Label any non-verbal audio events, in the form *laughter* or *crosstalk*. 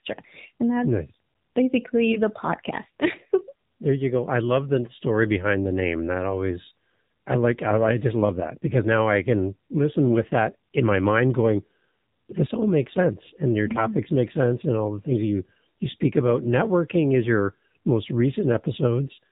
and that's nice. basically the podcast. *laughs* there you go. I love the story behind the name. That always, I like. I, I just love that because now I can listen with that in my mind, going, "This all makes sense," and your yeah. topics make sense, and all the things you you speak about. Networking is your most recent episodes.